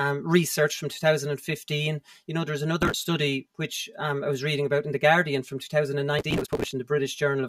Um, research from 2015. You know, there's another study which um, I was reading about in The Guardian from 2019. It was published in the British Journal of